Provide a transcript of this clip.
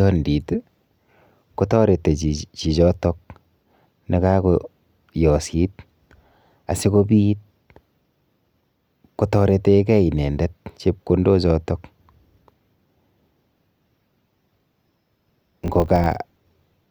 boyondit ko toreti chichotok nekakoyosit asikopit kotoreten Kee inendet chepkondok chotok ngoka